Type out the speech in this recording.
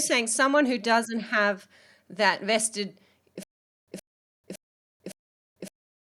saying someone who doesn't have that vested